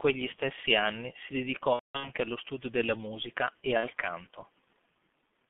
quegli stessi anni si dedicò anche allo studio della musica e al canto.